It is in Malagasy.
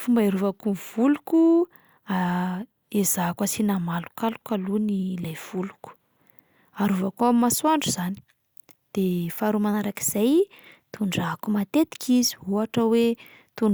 fomba hiarovako ny voliko ezahako asiana malokaloka aloha ny- ilay voliko, arovako amin'ny masoandro izany, de faharoa manarak'izay tondrahako matetika izy ohatra hoe